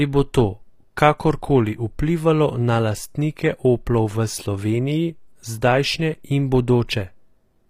bo to kakorkoli vplivalo na lastnike oplov v Sloveniji, zdajšnje in bodoče?